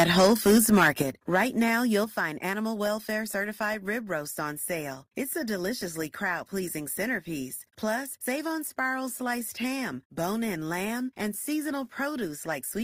at Whole Foods Market. Right now, you'll find animal welfare certified rib roasts on sale. It's a deliciously crowd pleasing centerpiece. Plus, save on spiral sliced ham, bone in lamb, and seasonal produce like sweet